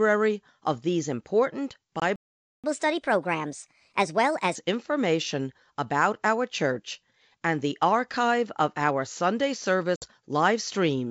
library of these important Bible study programs, as well as information about our church and the archive of our Sunday service live streams,